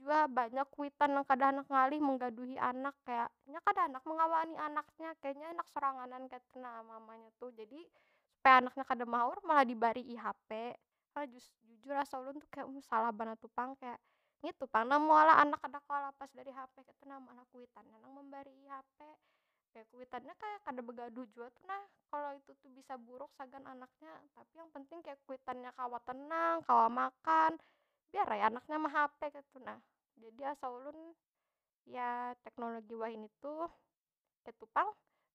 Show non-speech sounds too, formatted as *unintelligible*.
jua banyak kuitan nang kada handak ngalih menggaduhi anka kaya, nya kada handak mengawani anaknya. Kaya nya handak soranganan kaytu nah, mamanya tuh. Jadi supaya anaknya kada mehaur malah dibarii hape. Nah *unintelligible* jujur asa ulun tu kaya, nih salah banar tu pang. Kaya, itu pang nang meolah anak kada kawa lapas dari hape kaytu nah. Malah kuitannya nang membarii hape. Kaya kuitannya kaya kada begaduh jua tu nah, kalau itu tuh bisa buruk sagan anaknya. Tapi yang penting kaya kuitannya kawa tenang, kawa makan. Biar ai anaknya mehape kaytu nah. Jadi asa ulun, ya teknologi wahini tuh kaytu pang.